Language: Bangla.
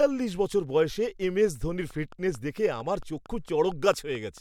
বিয়াল্লিশ বছর বয়সে এমএস ধোনির ফিটনেস দেখে আমার চক্ষু চড়কগাছ হয়ে গেছে!